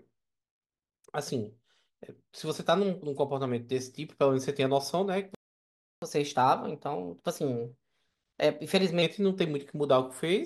assim. se você tá num, num comportamento desse tipo, pelo menos você tem a noção, né, que você estava. Então, tipo assim, é, infelizmente não tem muito o que mudar o que fez,